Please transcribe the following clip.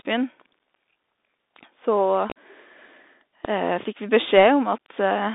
landsbyen så fikk vi beskjed om at